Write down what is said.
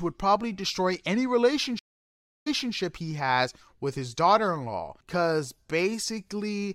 would probably destroy any relationship he has with his daughter in law. Because basically,